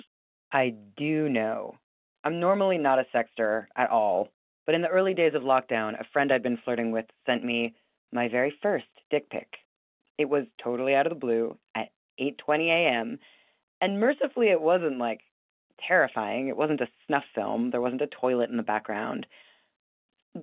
I do know. I'm normally not a sexter at all. But in the early days of lockdown, a friend I'd been flirting with sent me my very first dick pic. It was totally out of the blue at 8:20 a.m. And mercifully it wasn't like terrifying. It wasn't a snuff film. There wasn't a toilet in the background. But